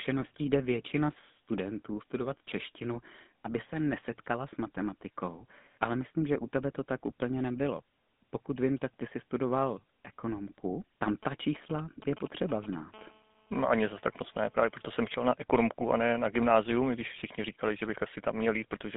zkušeností jde většina studentů studovat češtinu, aby se nesetkala s matematikou, ale myslím, že u tebe to tak úplně nebylo. Pokud vím, tak ty jsi studoval ekonomku, tam ta čísla je potřeba znát. No ani zase tak moc ne, právě proto jsem šel na ekonomku a ne na gymnázium, i když všichni říkali, že bych asi tam měl jít, protože